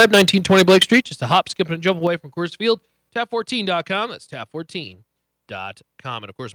web, 1920 Blake Street, just a hop, skip, and jump away from Coors Field. Tap14.com. That's tap14.com. And of course,